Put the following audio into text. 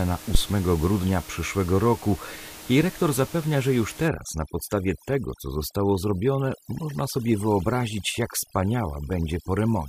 na 8 grudnia przyszłego roku i rektor zapewnia, że już teraz, na podstawie tego, co zostało zrobione, można sobie wyobrazić, jak wspaniała będzie po remoncie